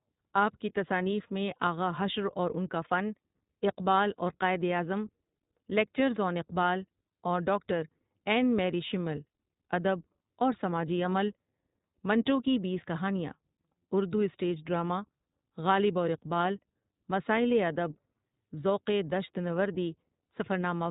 آپ کی تصانیف میں آغا حشر اور ان کا فن ، اقبال اور قائد اعظم، لیکچرز آن اقبال اور ڈاکٹر این میری شمل، ادب اور سماجی عمل، منٹو کی بیس کہانیاں، اُردو سٹیج ڈرامہ، غالب اور اقبال، مسائل ادب، ذوق دشت نوردی سفرنامہ